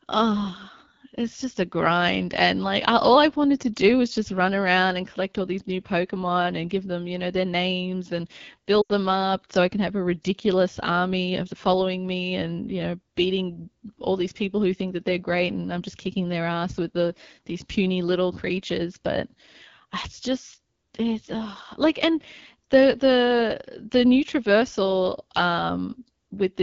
oh it's just a grind and like I, all i wanted to do was just run around and collect all these new pokemon and give them you know their names and build them up so i can have a ridiculous army of following me and you know beating all these people who think that they're great and i'm just kicking their ass with the these puny little creatures but it's just it's uh, like and the the the new traversal um with